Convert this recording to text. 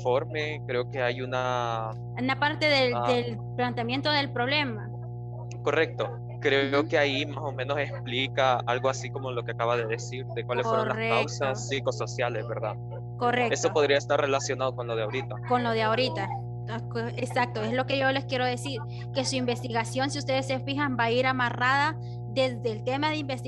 informe, creo que hay una... En la parte del, ah. planteamiento del problema. Correcto. Creo que ahí más o menos explica algo así como lo que acaba de decir, de cuáles fueron las causas psicosociales, ¿verdad? Correcto. Eso podría estar relacionado con lo de ahorita. Con lo de ahorita. Exacto, es lo que yo les quiero decir, que su investigación, si ustedes se fijan, va a ir amarrada desde el tema de